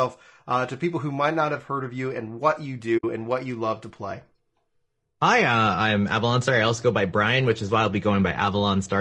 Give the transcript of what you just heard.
uh, to people who might not have heard of you and what you do and what you love to play? Hi, uh, I'm Avalon Star. I also go by Brian, which is why I'll be going by Avalon Star